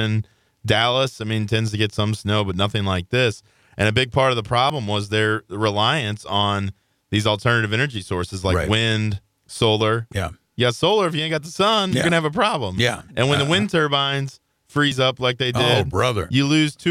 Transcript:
Dallas, I mean, tends to get some snow, but nothing like this. And a big part of the problem was their reliance on these alternative energy sources like right. wind, solar, yeah. You got solar. If you ain't got the sun, yeah. you're gonna have a problem. Yeah. And when uh, the wind turbines freeze up like they oh, did, oh brother, you lose two